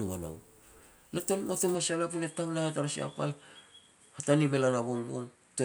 lu ua nou." Le ten ngot e mua sia lapun e tang na tara sia pal, hatani me lan a bongbong tuan